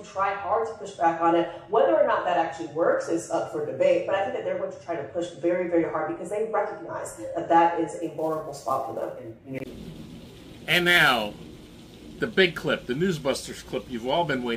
try hard to push back on it. Whether or not that actually works is up for debate. But I think that they're going to try to push very, very hard because they recognize that that is a vulnerable spot for them. And now. The big clip, the Newsbusters clip you've all been